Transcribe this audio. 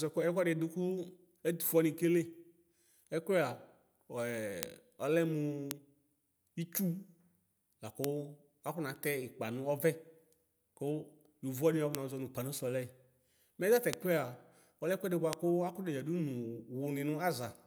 ɛkʋɛ ɛkʋɛdɩ kʋ ɛtʋfʋe alʋwamɩ ekele ɛkʋa ɔlɛ mʋ itsʋ lakʋ akɔnatɛ ikpa no ɔvɛ kʋ yovo wanɩ akɔnɔzɔ nʋ pano sɔlɛ mɛtatɛkʋɛa ɔlɛ ɛkʋɛdɩ akɔneyadʋ wʋni aza